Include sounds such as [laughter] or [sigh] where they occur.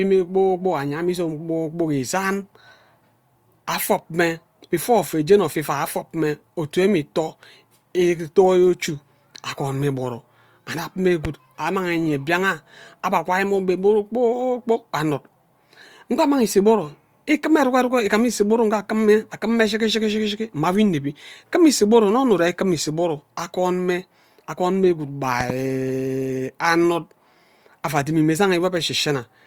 mme kpor kpok anya mme izom kpor kpok izan afob mme before ofe jeni ofe ivai afob mme otu enw ito ito echo akwon mme igburu annab mme gwud annang enyen mbian abhe akwai mme ogbe igburu kpor kpok annud mbe amang ise igburu ikum erok erok igam ise igburu nga akume akume shiki shiki shiki mme awo inebi kum ise igburu nne anno ure ikumi ise igburu akwon mme akwon mme gwud [hesitation] annud ava dimi mme iva iwob bhe shishina.